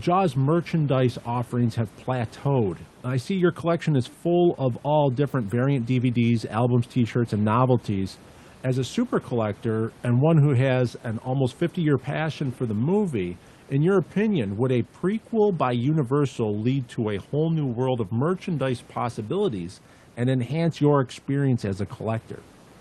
Jaws merchandise offerings have plateaued?" I see your collection is full of all different variant DVDs, albums, t-shirts, and novelties as a super collector and one who has an almost 50 year passion for the movie, in your opinion, would a prequel by Universal lead to a whole new world of merchandise possibilities and enhance your experience as a collector.